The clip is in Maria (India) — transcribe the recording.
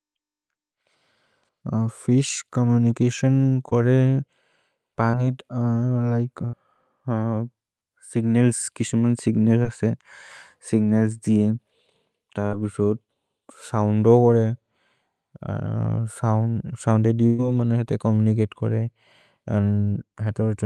फिश् चोम्मुनिचतिओन् करे पानि लिके सिग्नल्स् किश्मन् सिग्नल्स् असे सिग्नल्स् दिये। सोउन्द् हो करे सोउन्द् औदिओ मनहेते चोम्मुनिचते करे अन्द्